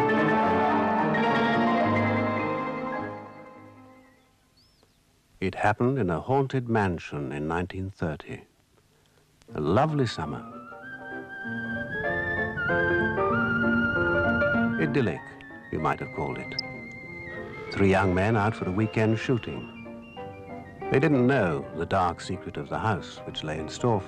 It happened in a haunted mansion in 1930. A lovely summer. Idyllic, you might have called it. Three young men out for a weekend shooting. They didn't know the dark secret of the house which lay in store